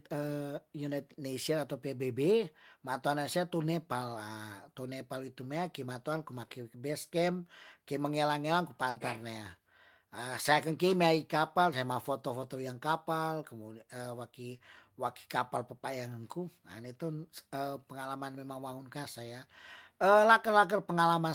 nesia atau pbb matanasea tune pala, tune pelitumea ki matoan ku make basecamp, ke mengealangean ko panternea sa kenki meikapal rema foto foto yang kapa, waki kapal pepayanku nitun pengalaman yang memang wangunkasa ya laker- laker pengalaman